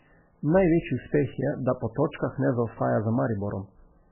Največji uspeh je, da po točkah ne zaostaja za Mariborom.